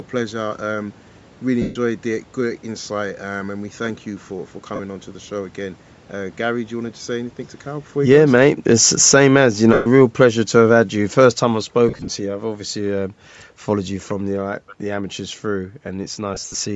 pleasure. Um, really enjoyed the good insight um, and we thank you for, for coming onto the show again. Uh, Gary, do you want to say anything to Kal before Yeah, goes? mate. It's the same as, you know, real pleasure to have had you. First time I've spoken to you. I've obviously um, followed you from the, the amateurs through and it's nice to see